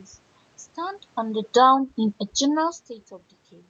stand on the down in a general state of decay.